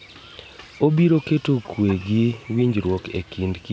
Obiro keto kue gi winjruok e kind